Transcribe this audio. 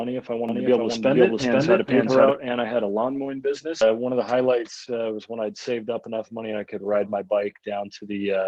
money if I wanted to be able to spend it, and so I had a paper out and I had a lawn mowing business. uh, one of the highlights uh, was when I'd saved up enough money and I could ride my bike down to the uh,